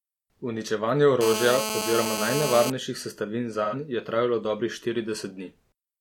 Uničevanje orožja oziroma najnevarnejših sestavin zanj je trajalo dobrih štirideset dni.